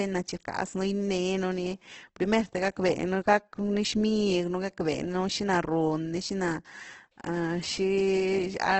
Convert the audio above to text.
valna tchi rcaz nú gininenu ni, primerte gackbenu gack ni xmigu nu, gack be nú xina run ni, xina xi